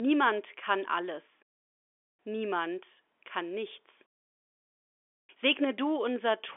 Niemand kann alles. Niemand kann nichts. Segne du unser